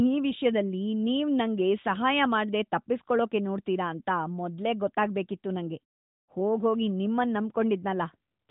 ಈ ವಿಷ್ಯದಲ್ಲಿ ನೀವ್ ನಂಗೆ ಸಹಾಯ ಮಾಡ್ದೇ ತಪ್ಪಿಸ್ಕೊಳಕ್ಕೇ ನೋಡ್ತೀರಾ ಅಂತ ಮೊದ್ಲೇ ಗೊತ್ತಾಗ್ಬೇಕಿತ್ತು ನಂಗೆ, ಹೋಗ್ಹೋಗಿ ನಿಮ್ಮನ್‌ ನಂಬ್ಕೊಂಡಿದ್ನಲ..